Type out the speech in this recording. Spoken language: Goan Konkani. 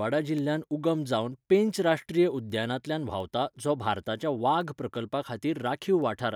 जिल्ह्यांत उगम जावन पेंच राश्ट्रीय उद्यानांतल्यान व्हांवता जो भारताच्या वाघ प्रकल्पाखातीर राखीव वाठार